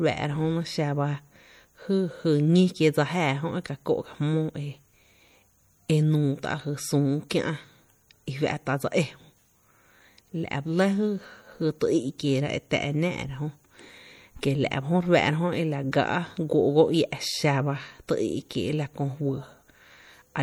ga jö nɇ, x aba jy ñí ekiee’ dsa jáaá e ka kó’ ka jmóó e nuu tá’ jy süü kiä’ e fⱥ’ tá’ dsa é jö la’ ba lɇ jy tý í’ kieera e tⱥ e náá’ra jö e la’ ba jö re fáá’ra jö e la gaa’ guoo’ go iä’ xaba tu i’ kiee’ la köö fyy a